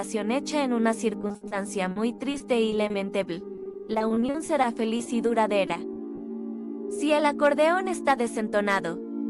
hecha en una circunstancia muy triste y lamentable. La unión será feliz y duradera. Si el acordeón está desentonado,